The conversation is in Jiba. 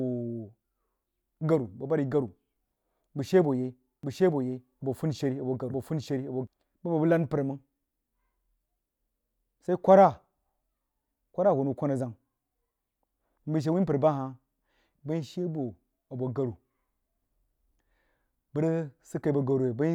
aboo ogani bəg badyi gani, bəg shii abo yei boh funni sheri abo garu bək-bag, bəg nad mpər məg sai kwarra, kwarra huoh nau kwan zəg mbai she wuin mpər bahah bam mshee abo garu bəg rig sid kai gbo gani re